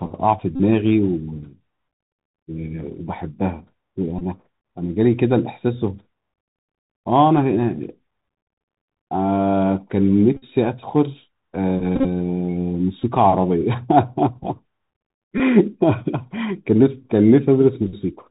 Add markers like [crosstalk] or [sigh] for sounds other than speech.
مطرقعة في دماغي و- وبحبها أنا أنا جالي كده الإحساس هو- آه أنا آه، آه، كان نفسي أدخل آه، موسيقى عربية [laughs] [laughs] كان نفسي كان نفسي ادرس موسيقى